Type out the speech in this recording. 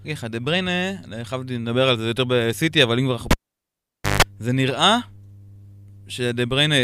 אגיד לך, דה בריינה, חייבתי לדבר על זה יותר בסיטי, אבל אם כבר אנחנו זה נראה שדה בריינה